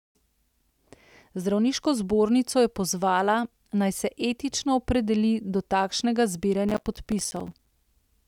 Zdravniško zbornico je pozvala, naj se etično opredeli do takšnega zbiranja podpisov.